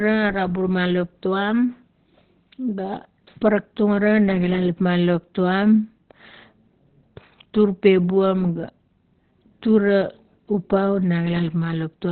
ra rabura ma lop tuam, ga parak tung ara na tilalap ma lop tuam, tur pepum ga tura upau na kilalap ma lop